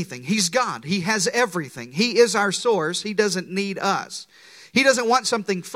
anything. He's God, He has everything. He is our source, He doesn't need us. He doesn't want something